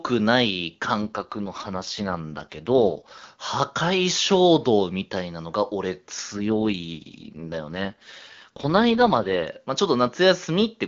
くない感覚の話なんだけど、破壊衝動みたいなのが俺強いんだよね。こないだまで、まあ、ちょっと夏休みって